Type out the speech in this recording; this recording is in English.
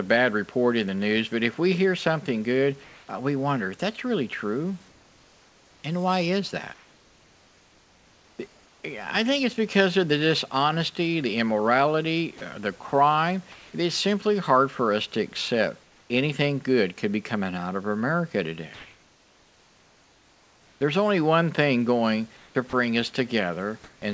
bad report in the news, but if we hear something good, uh, we wonder if that's really true. And why is that? I think it's because of the dishonesty, the immorality, uh, the crime. It is simply hard for us to accept anything good could be coming out of America today. There's only one thing going to bring us together and